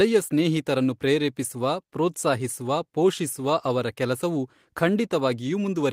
ಹಳೆಯ ಸ್ನೇಹಿತರನ್ನು ಪ್ರೇರೇಪಿಸುವ, ಪ್ರೋತ್ಸಾಹಿಸುವ ಪೋಷಿಸುವ ಅವರ ಕೆಲಸವು ಖಂಡಿತವಾಗಿಯೂ